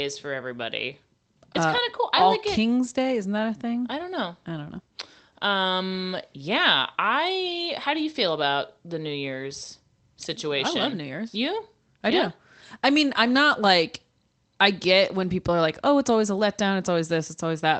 for everybody. It's uh, kind of cool. I All like Kings Day. Isn't that a thing? I don't know. I don't know. Um, yeah, I. How do you feel about the New Year's situation? I love New Year's. You? I yeah. do. I mean, I'm not like. I get when people are like, "Oh, it's always a letdown. It's always this. It's always that."